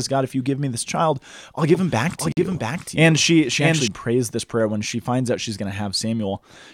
God, if you give me this child, I'll give him back to you. And she she actually prays this prayer when she finds out she's going to have Samuel.